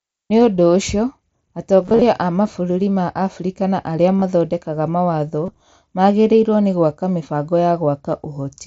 Nĩ ũndũ ũcio, atongoria a mabũrũri ma Abirika na arĩa mathondekaga mawatho magĩrĩirũo nĩ gwaka mĩbango ya gwaka ũhoti.